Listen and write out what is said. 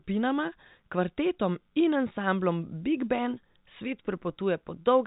skupinama, kvartetom in ansamblom Big Ben, svet prepotuje po dolgem